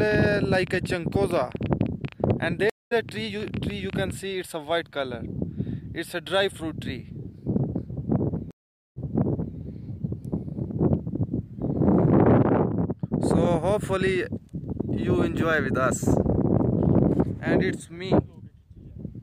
uh, like a chankoza and there a tree you, tree you can see it's a white color it's a dry fruit tree so hopefully you enjoy with us and it's me